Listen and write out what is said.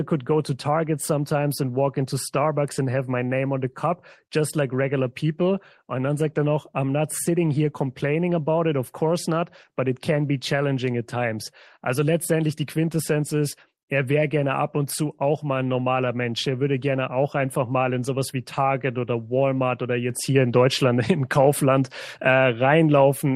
could go to Target sometimes and walk into Starbucks and have my name on the cup, just like regular people. Und dann sagt er noch, I'm not sitting here complaining about it, of course not, but it can be challenging at times. Also letztendlich die Quintessenz ist, er wäre gerne ab und zu auch mal ein normaler Mensch. Er würde gerne auch einfach mal in sowas wie Target oder Walmart oder jetzt hier in Deutschland in Kaufland äh, reinlaufen.